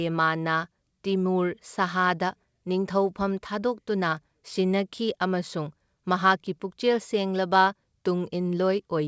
ꯁꯨꯂꯦꯃꯥꯟꯅ Timur ꯁꯍꯥꯗ ꯅꯤꯡꯊꯧꯐꯝ ꯊꯥꯗꯣꯛꯇꯨꯅ ꯁꯤꯟꯅꯈꯤ ꯑꯃꯁꯨꯡ ꯃꯍꯥꯛꯀꯤ ꯄꯨꯛꯆꯦꯜ ꯁꯦꯡꯂꯕ ꯇꯨꯡꯏꯟꯂꯣꯏ